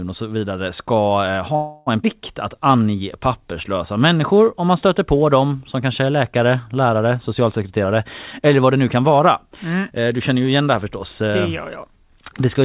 och så vidare ska ha en plikt att ange papperslösa människor om man stöter på dem som kanske är läkare, lärare, socialsekreterare eller vad det nu kan vara. Mm. Du känner ju igen det här förstås. Det gör jag. Det ska